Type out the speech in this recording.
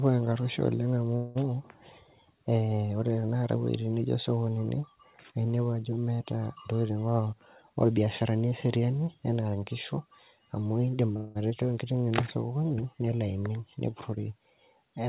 enkaruoisho oleng' amu ee ore tanakata iweujitin nijio isokonini naa ainepu ajo meeta intokitin orbiasharani eseriani enaa inkishu amu aindim aterewa enkiteng' ino osokoni nelo aimin, nepurrori